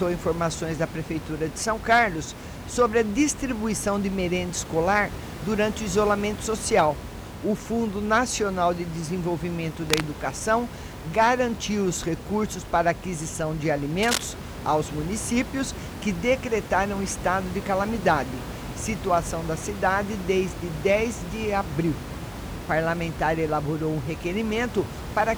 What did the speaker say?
informações da Prefeitura de São Carlos sobre a distribuição de merenda escolar durante o isolamento social o Fundo Nacional de Desenvolvimento da Educação garantiu os recursos para aquisição de alimentos aos municípios que decretaram estado de calamidade, situação da cidade desde 10 de abril parlamentar elaborou um requerimento para